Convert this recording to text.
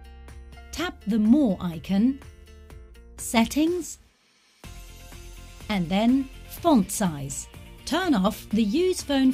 tap the More icon Settings, and then Font Size. Turn off the Use Phone